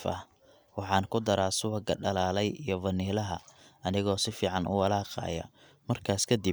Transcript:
ah, waxaan kudaraa subaga dalaale iyo vanilaha anigo sifican uwalaaqayo, markaas kadib